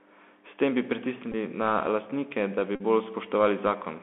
S tem bi pritisnili na lastnike, da bi bolj spoštovali zakon.